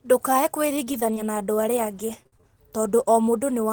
Ndũkaae kwĩringithania na andũ arĩa angĩ, tondũ o mũndũ nĩ wa